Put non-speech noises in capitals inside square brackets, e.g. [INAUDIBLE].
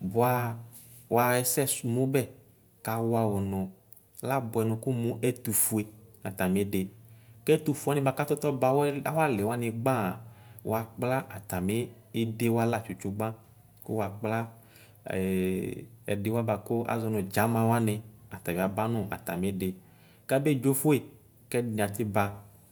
bʋa waxa ɛsɛsʋ ɛsɛmʋbɛ kawa wʋ wʋ labʋɛ nʋ kʋmʋ ɛtoƒʋe atami idi kɛfʋfʋe alu wani katɔtɔba awʋ alɛ awo ali wani gbaa wakpla atami idiwa la tsutsugba kʋwakpla [HESITATION] ɛduwa bʋakʋ azɔ nʋ dzama woni atabi aba nʋ atamidi kabe dzofʋe kɛdini atsi ba